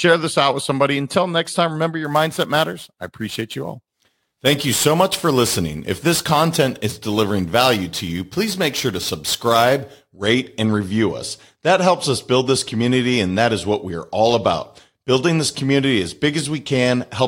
Share this out with somebody. Until next time, remember your mindset matters. I appreciate you all. Thank you so much for listening. If this content is delivering value to you, please make sure to subscribe rate, and review us. That helps us build this community, and that is what we are all about. Building this community as big as we can,